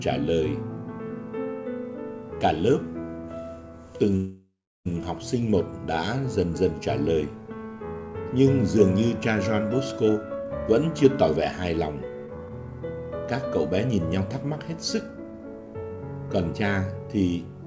trả lời cả lớp từng học sinh một đã dần dần trả lời nhưng dường như cha John Bosco vẫn chưa tỏ vẻ hài lòng các cậu bé nhìn nhau thắc mắc hết sức còn cha thì